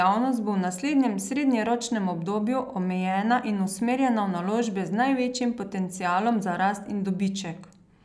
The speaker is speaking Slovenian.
dejavnost bo v naslednjem srednjeročnem obdobju omejena in usmerjena v naložbe z največjim potencialom za rast in dobiček.